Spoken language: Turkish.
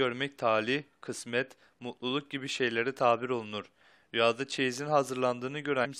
görmek talih, kısmet, mutluluk gibi şeylere tabir olunur. Rüyada çeyizin hazırlandığını gören kimse